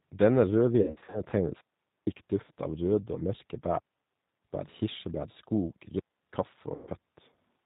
Denne rødvinen kjennetegnes rik duft av røde og mørke bær, skogsbær, kirsebær, skog, kaffe kjøtt.